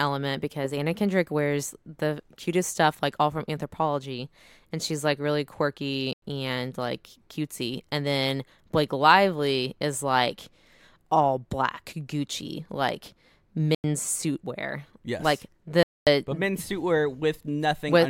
element because anna kendrick wears the cutest stuff like all from anthropologie and she's like really quirky and like cutesy and then blake lively is like all black gucci like men's suit wear. Yes. Like the But men's suit wear with nothing with,